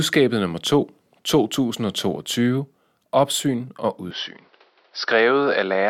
Budskabet nummer 2, 2022, opsyn og udsyn. Skrevet af lærer